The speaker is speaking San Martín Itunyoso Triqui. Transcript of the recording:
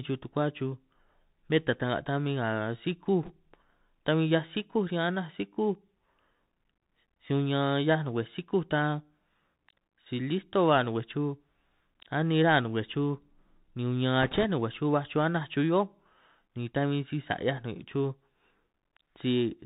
chuj tukua chuj bé ta ta'nga' ta bin nga sikúj ta bin si 'hiaj sikúj riñan anaj sikúj si uñan 'hiaj nungwej sikúj, ta si listo ba nungwej chuj anin ra nungwej chuj ni uñan aché ngwej chuj baj chuj anaj chuj hio'ój ni ta bin si sa' 'hiaj nin' chuj si